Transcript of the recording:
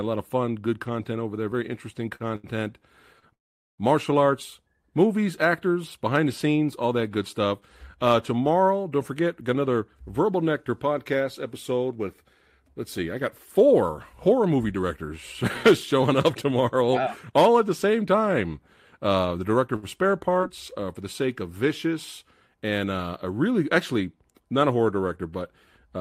a lot of fun, good content over there, very interesting content. Martial arts, movies, actors, behind the scenes, all that good stuff. Uh, tomorrow, don't forget, got another Verbal Nectar podcast episode with, let's see, I got four horror movie directors showing up tomorrow, wow. all at the same time uh, the director of Spare Parts, uh, for the sake of Vicious, and uh, a really, actually, not a horror director, but